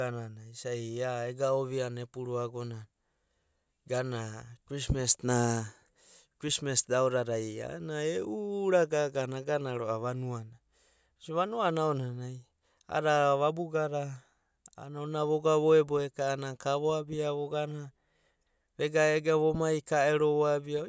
ganana isai ia ega ovia na epuru agonana ganuna kristmas na krismas da aodadai e’u ura gagana vagana roar vanuana. Vanua na aonanai a’adada vabuga da a’anana onina vogana voebo eka’anai ka voabia vogana, vega vomai ka ero vo abia,